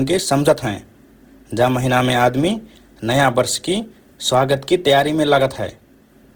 सम्झत हएँ । जा महिनामे आदमि नया वर्षकि स्वागतकि तयारीमे लागत हएँ ।